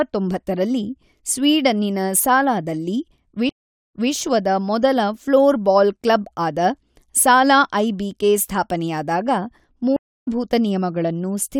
ಎಪ್ಪತ್ತೊಂಬತ್ತರಲ್ಲಿ ಸ್ವೀಡನ್ನಿನ ಸಾಲಾದಲ್ಲಿ ವಿಶ್ವದ ಮೊದಲ ಫ್ಲೋರ್‌ಬಾಲ್ ಕ್ಲಬ್ಆದ ಸಾಲಾ ಐ.ಬಿ.ಕೆ. ಸ್ಥಾಪನೆಯಾದಾಗ ಮೂಲಭೂತ ನಿಯಮಗಳನ್ನು